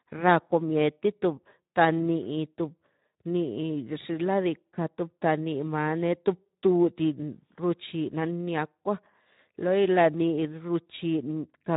Ako mieti tob tanii tu nii xnaꞌ diikaꞌ ta nimalə tu tu rudin chinna nia akwa loi la rai niw kuchin